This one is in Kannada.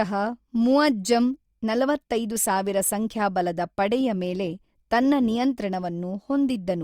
ಮುಅಜ಼್ಜಮ್ ನಲವತ್ತೈದು ಸಾವಿರ ಸಂಖ್ಯಾಬಲದ ಪಡೆಯ ಮೇಲೆ ತನ್ನ ನಿಯಂತ್ರಣವನ್ನು ಹೊಂದಿದ್ದನು.